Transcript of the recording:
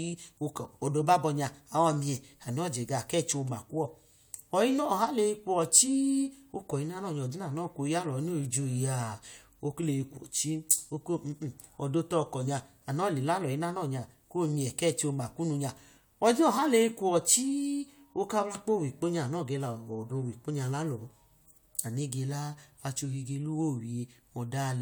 ọda obabọ nya awọ miyẹ, anọ je gaọ kechi ọma kuwọ, ọyi nọ ọa leyi kwọ chi-i, oka oyinanọ nya ọdi nanọ koyi yalọ noyi jọ eyi a, oko mhmh ọda olọkọ nya anọ le la lọyi nana nya ko mujẹ kẹchi oma kunu nya, oyimọ ọha leyi kwọ chi-i oka ablakpa owikpo nya, kanọ ge lọ lọ o̱da onikpo nya lalọ, anu noge la’a, acholi be liwe owiye, ọda